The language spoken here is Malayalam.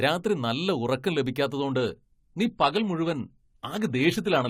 രാത്രി നല്ല ഉറക്കം ലഭിക്കാത്തതോണ്ട് നീ പകൽ മുഴുവൻ ആകെ ദേഷ്യത്തിലാണല്ലോ